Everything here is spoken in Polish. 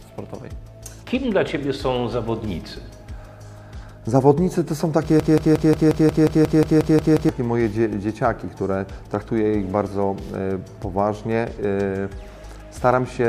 sportowej. Kim dla Ciebie są zawodnicy? Zawodnicy to są takie, takie moje dzie dzieciaki, które traktuję ich bardzo e, poważnie. E, staram się